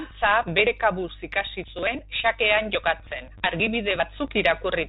Antza, bere kabuz ikasi zuen xakean jokatzen, argibide batzuk irakurrita.